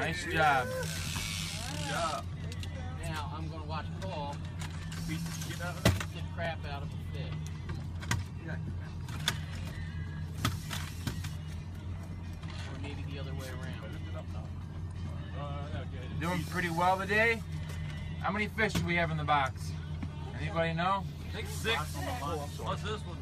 job. Good job. Now I'm going to watch Paul beat the shit out of The crap out of a fish. Yeah. Or maybe the other way around. Uh, Doing pretty well today. How many fish do we have in the box? Anybody know? I think six. What's this one?